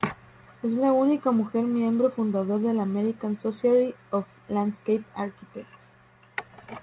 Es la única mujer miembro fundador del American Society of Landscape Architects.